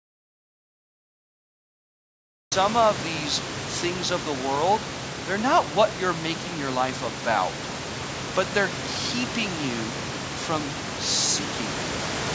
some of these things of the world, they're not what you're making your life about, but they're keeping you from seeking